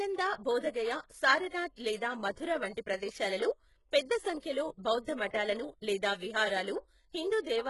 నలంద, బోధగయ, సారనాథ్ లేదా మథుర వంటి ప్రదేశాలలో పెద్ద సంఖ్యలో బౌద్ధ మఠాలను లేదా విహారాలు హిందూ